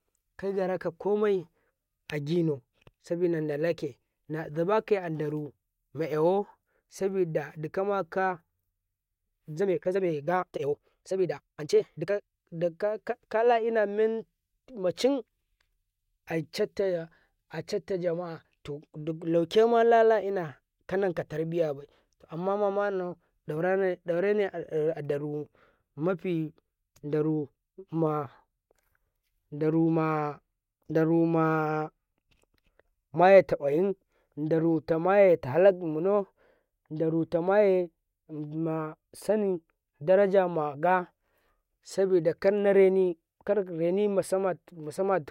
kagaraka komai aginau sabida nan dala ke na gabakai a kata daru maewau sabida dikama ka ka jame kazame taewau sabida ance dika dika kala inamemma ewau kala iname mucin acatta jama'a to laukema nala ina kanan ka tarbiyabai to amma mananau daurane daurane adaru mafi daruma daruma daruma mayeta ƙwayin daru ta mamayeta halak daruta maye masani daraja maga sabida kar nareni ma sama tunauko